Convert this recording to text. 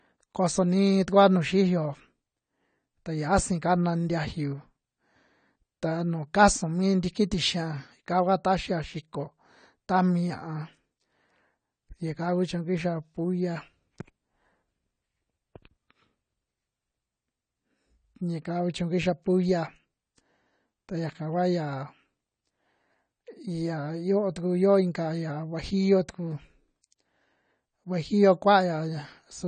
Koso nii tukua nuju xiyo, ta yasi kana ntiayu ta nu kasu mi ntiki tixia ka kua taxia xiko tami ña'a, yaka ku chiñu kixia pulla, yaka ku chiñu kixa pulla, ta yaka kua yaa yia yoo tuku inka ya guajillo tuku, guajillo kuaya ya su